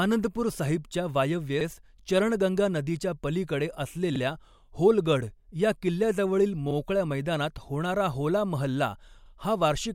आनंदपूर साहिबच्या वायव्येस चरणगंगा नदीच्या पलीकडे असलेल्या होलगढ या किल्ल्याजवळील मोकळ्या मैदानात होणारा होला महल्ला हा वार्षिक